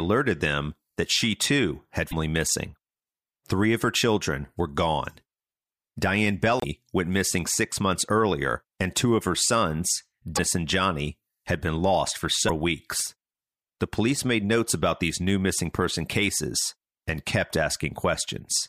alerted them that she too had family missing. Three of her children were gone. Diane Bellamy went missing six months earlier, and two of her sons, Dennis and Johnny, had been lost for several weeks. The police made notes about these new missing person cases and kept asking questions.